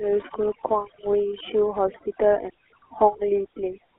School Kwong Wai Shiu Hospital and Hong Lee Place